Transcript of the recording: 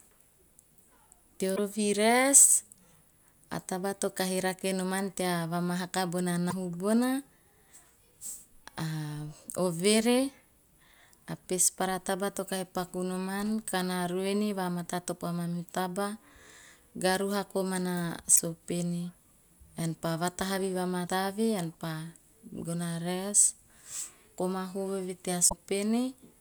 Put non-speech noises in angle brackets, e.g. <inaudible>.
Teo rovi raes, a taba to kahi rake noman tea va mahaka bona nahu bona, a overe. A pespara <unintelligible> taba to kahi paku noman, kana ruene va matatopo a manihu taba, garahu a komana sopene, ean pa vatahavi vamataa eve, ean pa gono a raes, koma hovo eve tea sopene,